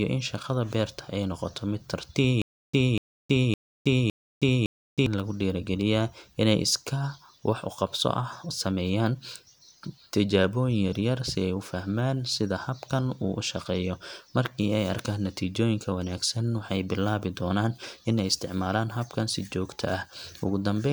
in shaqada beerta ay noqoto mid tartiib in lagu dhiirrigeliyaa inay si iskaa wax u qabso ah u sameeyaan tijaabooyin yar yar si ay u fahmaan sida habkan uu u shaqeeyo. Markii ay arkaan natiijooyinka wanaagsan, waxay bilaabi doonaan in ay isticmaalaan habkan si joogto ah. Ugu dambayn,